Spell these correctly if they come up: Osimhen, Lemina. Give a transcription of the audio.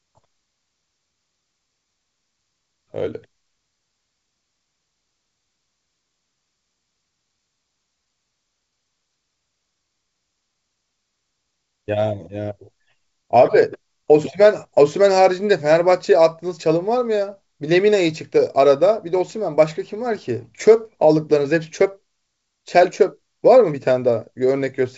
öyle. Yani ya. Abi Osimhen, Osimhen haricinde Fenerbahçe'ye attığınız çalım var mı ya? Bir Lemina iyi çıktı arada. Bir de Osimhen. Başka kim var ki? Çöp aldıklarınız hepsi çöp Çel çöp var mı bir tane daha bir örnek